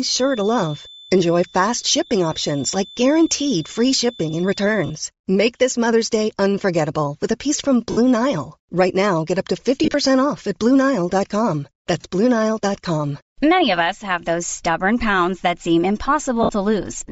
sure to love. Enjoy fast shipping options like guaranteed free shipping and returns. Make this Mother's Day unforgettable with a piece from Blue Nile. Right now, get up to 50% off at BlueNile.com. That's BlueNile.com. Many of us have those stubborn pounds that seem impossible to lose,